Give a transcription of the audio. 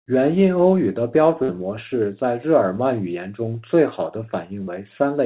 原印欧语的标准模式在日耳曼语言中最好的反映为三类